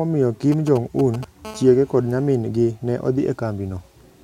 momiyo Kim Jong Un, chiege, kod nyamin-gi ne odhi e kambino?